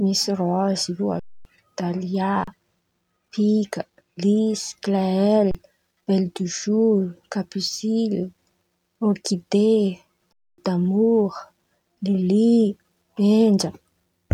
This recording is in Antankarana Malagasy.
misy rôzy ôhatra, dalia, pika, lisy, glaely, bely dio zoro, kapiosiny, ôrkide, damoro, Lily, benja.